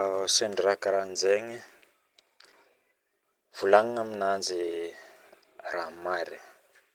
raha karakjegny volagny aminanjy raha marigny